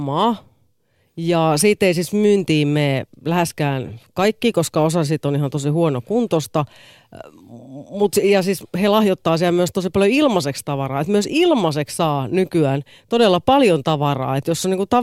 kamaa, ja siitä ei siis myyntiin me läheskään kaikki, koska osa siitä on ihan tosi huono kuntosta. Äh, mut, ja siis he lahjoittaa siellä myös tosi paljon ilmaiseksi tavaraa. Et myös ilmaiseksi saa nykyään todella paljon tavaraa. Et jos on niinku